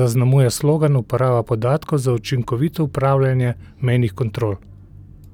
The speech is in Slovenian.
zaznamuje slogan Uporaba podatkov za učinkovito upravljanje mejnih kontrol.